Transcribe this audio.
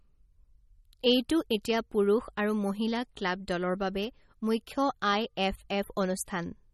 এইটো এতিয়া পুৰুষ আৰু মহিলা ক্লাব দলৰ বাবে মুখ্য আই এফ এফ অনুষ্ঠান।